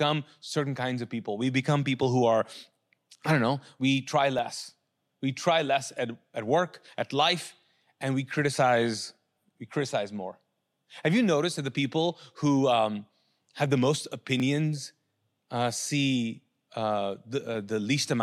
become certain kinds of people. We become people who are, I don't know, we try less. We try less at, at work, at life, and we criticize, we criticize more. Have you noticed that the people who um, have the most opinions uh, see uh, the, uh, the least amount